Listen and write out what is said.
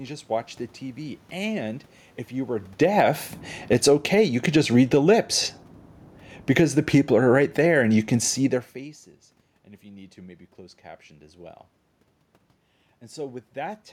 You just watched the TV. And if you were deaf, it's okay. You could just read the lips because the people are right there and you can see their faces. And if you need to, maybe closed captioned as well. And so, with that